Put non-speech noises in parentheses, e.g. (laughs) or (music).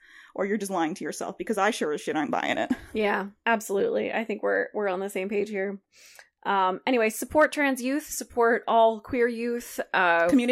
or you're just lying to yourself because I sure as shit aren't buying it. (laughs) Yeah, absolutely. I think we're we're on the same page here. Um, anyway, support trans youth, support all queer youth. Uh, Community